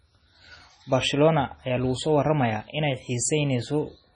Barcelona ayaa lagu soo waramayaa inay xiiseyneyso